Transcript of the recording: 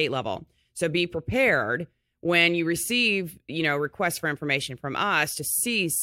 level. So be prepared when you receive, you know, requests for information from us to see